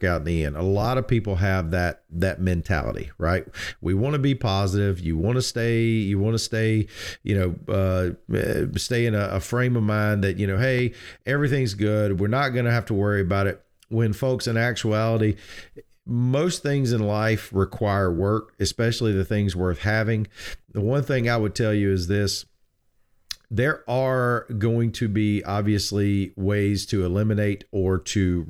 out in the end. A lot of people have that that mentality, right? We want to be positive. You want to stay. You want to stay. You know, uh, eh, stay in a, a frame of mind that you know, hey, everything's good. We're not going to have to worry about it. When folks, in actuality, most things in life require work, especially the things worth having. The one thing I would tell you is this there are going to be obviously ways to eliminate or to